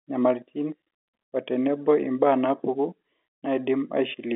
Nyamalitin otenebo im`baa napuku naidim neishiliwie